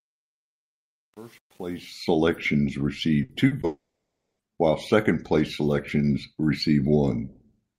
First place selections receive two while second place selections receive one.